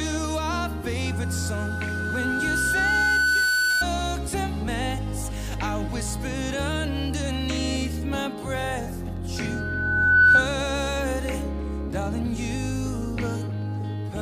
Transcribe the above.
our favorite song When you said you looked a mess I whispered